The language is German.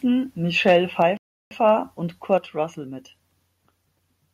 Michelle Pfeiffer und Kurt Russell mit.